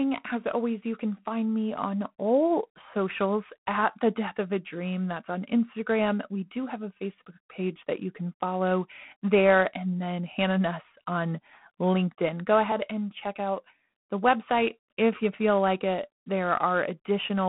As always, you can find me on all socials at The Death of a Dream. That's on Instagram. We do have a Facebook page that you can follow there, and then Hannah Nuss on LinkedIn. Go ahead and check out the website if you feel like it. There are additional